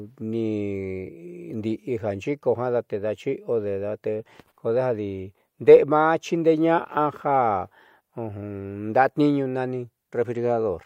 ni'indi'i ja nyiiko jiaa te daachi'iode date kodaajdi ndeé maa xiindee na'a ndaatniiñu nani refrigerador.